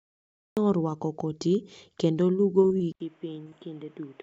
no orwako koti kendo lugo wigi piny kinde duto